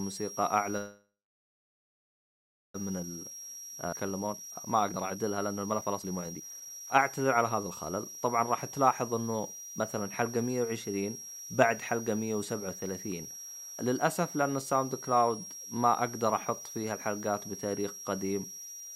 الموسيقى اعلى من يتكلمون ما اقدر اعدلها لان الملف الاصلي مو عندي اعتذر على هذا الخلل طبعا راح تلاحظ انه مثلا حلقه 120 بعد حلقه 137 للاسف لان الساوند كلاود ما اقدر احط فيها الحلقات بتاريخ قديم